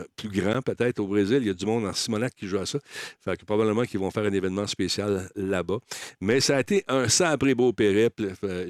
plus grands, peut-être au Brésil. Il y a du monde en Simonac qui joue à ça. Fait que probablement qu'ils vont faire un événement spécial là-bas. Mais ça a été un sacré beau périple.